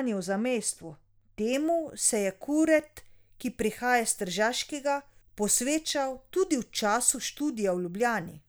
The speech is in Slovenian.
v zamejstvu, temu se je Kuret, ki prihaja s Tržaškega, posvečal tudi v času študija v Ljubljani.